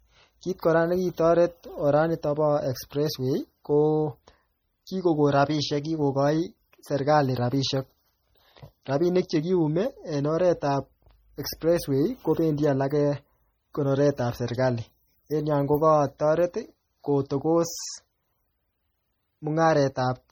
Kit kora ne kitoret oranitok bo expressway, ko kikokon rabisiek, kikochi serikali rabisiek. Rabinik che kiume en oret ap expressway, kobendi alage konoret ap serikali. En yon, ko kakotoret kotokos mung'aret ap